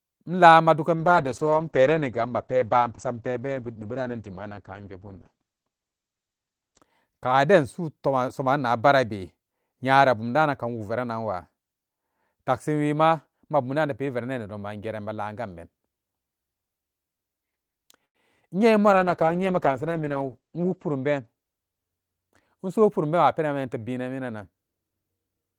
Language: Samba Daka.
Inlaa madugan ba desoi inperaniga, mapen basampen nebudandiman kan in veburan kaden su'u toma soman na baara be nyara bum daan nankan inwukveranwa taksin wiima mabumdaan ta piri veera an nedon maa geran ba laan ganben inye moranka inyee beka masu minan in wuk purum been inso purum been wa penan minan tebbin minanan